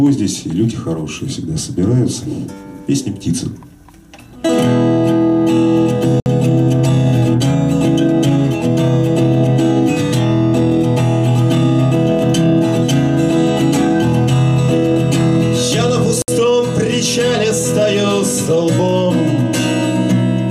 здесь, и люди хорошие всегда собираются. Песни птицы.